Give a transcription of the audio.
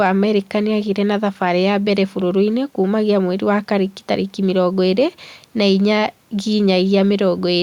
wa America nĩageire na thabari ya mbere bũrũrinĩ kũmagia mweri wa Kerĩ tarĩki mĩrongo ĩri na inya nginyagia mirongo